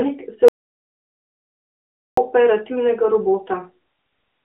se kooperativnega robota.